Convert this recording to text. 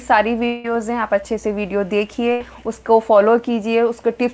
सारी वीडियोस हैं आप अच्छे से वीडियो देखिए उसको फॉलो कीजिए उसके टिप्स